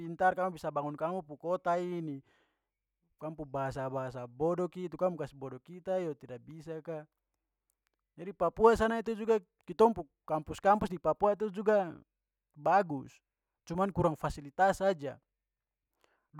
pintar, kamu bisa bangun kamu pu kota ini." Kam pu bahasa-bahasa bodok itu, kam kas bodok kita yo tidak bisa ka. Jadi papua sana itu juga kitong pu kampus-kampus di papua itu juga bagus, cuman kurang fasilitas saja.